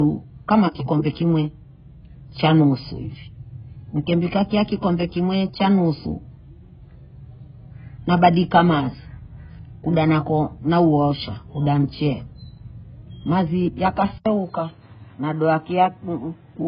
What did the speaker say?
kama kikombe kimwe chanusu. Mkembika kia kikombe kimwe chanusu. Na badika mazi. Uda nako na uosha. Udamchie. Mazi ya kase uka. Na doa kia